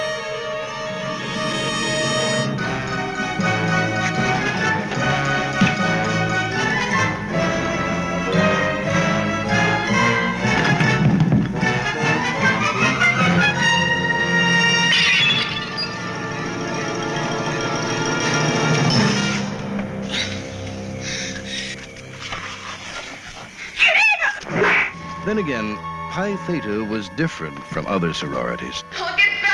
Then again, Pi Theta was different from other sororities. I'll get